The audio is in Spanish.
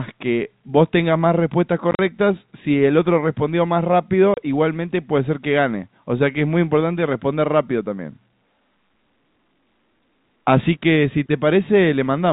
que vos tengas más respuestas correctas, si el otro respondió más rápido, igualmente puede ser que gane. O sea que es muy importante responder rápido también. Así que si te parece, le